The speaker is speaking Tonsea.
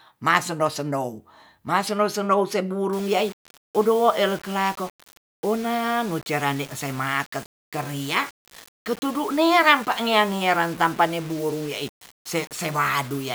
masenou-senou, masenou-senou se burung ye'ei odou elek kelako onanu carane semaket keriak ketudu nerang pa ngeang neran tampane burung nge'i se sewadu yei